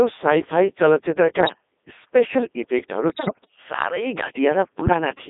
sci-fi चलचित्रका special इफेक्टहरू त सारै घटिया र पुराना